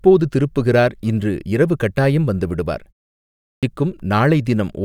எப்போது திருப்புகிறார் இன்று இரவு கட்டாயம் வந்துவிடுவார் காஞ்சிக்கும் நாளை தினம்